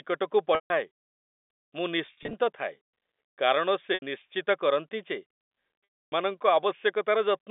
ନିକଟକୁ ପଠାଏ, ମୁଁ ନିଶ୍ଚିନ୍ତ ଥାଏ କାରଣ ସେ ନିଶ୍ଚିତ କରନ୍ତି ଯେ ସେମାନଙ୍କ ଆବଶ୍ୟକତାର ଯତ୍ନ